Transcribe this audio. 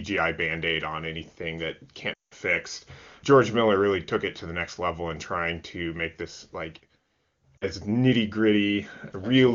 CGI band aid on anything that can't fixed. George Miller really took it to the next level in trying to make this like as nitty gritty, realistic